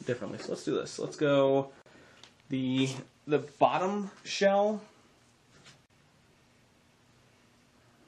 differently. So let's do this. Let's go the the bottom shell